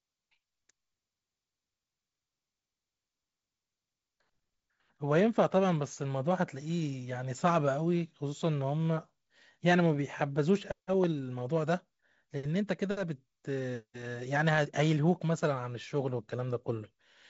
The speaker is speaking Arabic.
هو ينفع طبعا بس الموضوع هتلاقيه يعني صعب قوي خصوصا ان هم يعني ما بيحبذوش قوي الموضوع ده لان انت كده بت آه، يعني هيلهوك مثلا عن الشغل والكلام ده كله